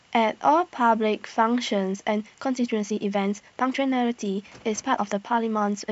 at all public functions and constituency events punctuality is part of the paramount